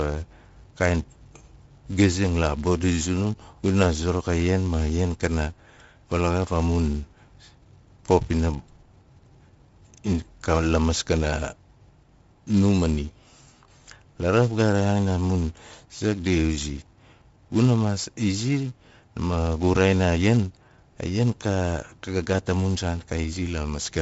ra a giazing la bodi zunam guna zuruk a ian kana valagaaf a mun pop ina? La maskana nu ma ni. Laraaf ga raain a mun sak di zi. Guna maas izi ma gu raain a ian, a ian ka, ka